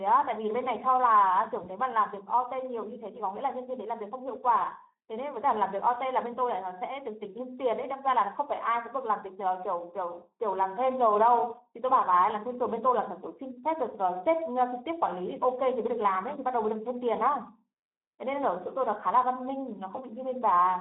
á tại vì bên này cho là kiểu nếu mà làm việc OT nhiều như thế thì có nghĩa là nhân viên đấy làm việc không hiệu quả thế nên với cả làm việc OT là bên tôi là nó sẽ được tính thêm tiền đấy đâm ra là không phải ai cũng được làm việc ờ, kiểu kiểu kiểu làm thêm giờ đâu thì tôi bảo bà ấy làm thêm giờ bên tôi là phải kiểu xin phép được ờ, sếp ờ, trực tiếp quản lý thì ok thì mới được làm ấy thì bắt đầu mới được thêm tiền á thế nên ở chỗ tôi là khá là văn minh nó không bị như bên bà